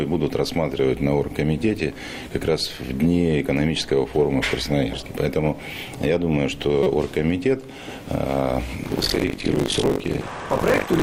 и будут рассматривать на оргкомитете как раз в дни экономического форума в Красноярске. Поэтому я думаю, что оргкомитет э, скорректирует сроки. По проекту